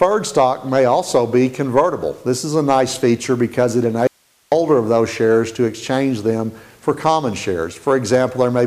Preferred stock may also be convertible. This is a nice feature because it enables holder of those shares to exchange them for common shares. For example, there may